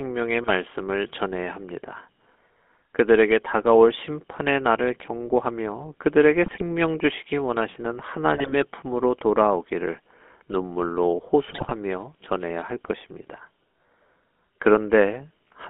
생명의 말씀을 전해야 합니다. 그들에게 다가올 심판의 날을 경고하며 그들에게 생명 주시기 원하시는 하나님의 품으로 돌아오기를 눈물로 호소하며 전해야 할 것입니다. 그런데 한